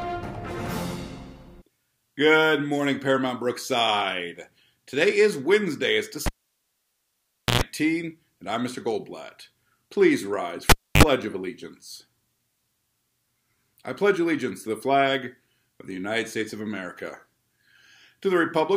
Good morning, Paramount Brookside. Today is Wednesday. It's December 2019, and I'm Mr. Goldblatt. Please rise for Pledge of Allegiance. I pledge allegiance to the flag of the United States of America, to the republic